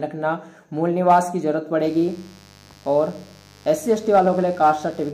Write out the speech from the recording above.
रखना मूल निवास की जरूरत पड़ेगी और एस सी वालों के लिए कास्ट सर्टिफिकेट